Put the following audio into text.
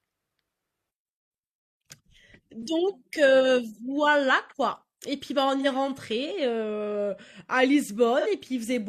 Donc heu, voilà quoi et puis, bah, on rentré heu, à Lisbonne et puis il faisait